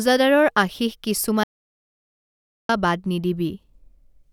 মৌজাদাৰৰ আশীষ কিছুমানে খোৱা বাদ নিদিবি